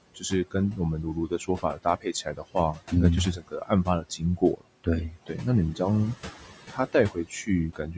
就是跟我们鲁鲁的说法搭配起来的话，应该就是整个案发的经过了。对对，那你们将他带回去，感觉